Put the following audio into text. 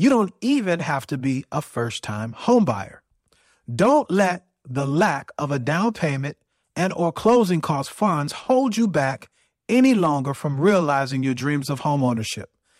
You don't even have to be a first time homebuyer. Don't let the lack of a down payment and or closing cost funds hold you back any longer from realizing your dreams of home ownership.